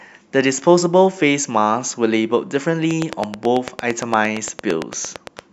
the disposable face masks were labelled differently on both itemised bills